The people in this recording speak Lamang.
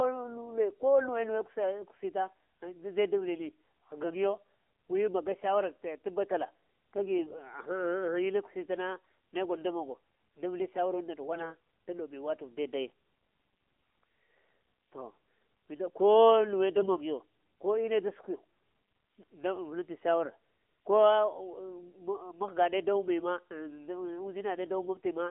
na ɗe ko nu nuwe kusi yi kusi ta ŋ da dzeɗ da vəli ni ghəgəŋ yo, guyiŋ maga shawara tabga tabga fala kagi? Ghaŋ-? Ghəŋ ina kusita na ne gol da mogo da vili shawarunda ɗughwana da ɗubi wat'əv daidaiya to vita ko nuwe da mog yo, ko ine da suk yo da da vuliŋti shawara, ko ŋ mahga ɗe da wumi ma, da uzina ɗe da wumaniti ma